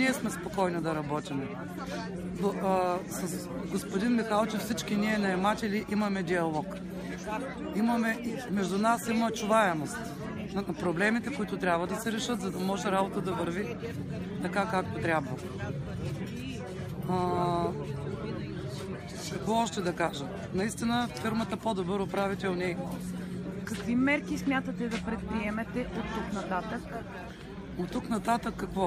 ние сме спокойни да работим. А, с господин Михалчев всички ние наематели имаме диалог. Имаме, между нас има чуваемост на проблемите, които трябва да се решат, за да може работа да върви така както трябва. А, какво още да кажа? Наистина фирмата по-добър управител не е Какви мерки смятате да предприемете от тук нататък? От тук нататък какво?